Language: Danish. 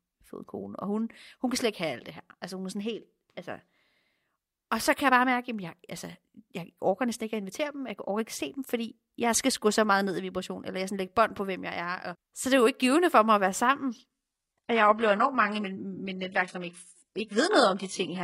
fået kone. Og hun, hun kan slet ikke have alt det her. Altså hun er sådan helt, altså... Og så kan jeg bare mærke, at jeg, altså, jeg orker næsten ikke at invitere dem, jeg orker ikke se dem, fordi jeg skal sgu så meget ned i vibration, eller jeg sådan lægger bånd på, hvem jeg er. Og, så det er jo ikke givende for mig at være sammen. Og jeg oplever enormt mange i min, min netværk, som ikke, ikke ved noget om de ting her,